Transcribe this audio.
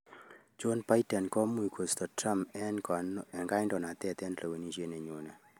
joe biden kkomuch koisto trump eng kandoinatet eng lewenishet ne nyonei/